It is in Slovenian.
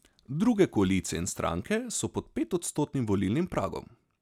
Druge koalicije in stranke so pod petodstotnim volilnim pragom.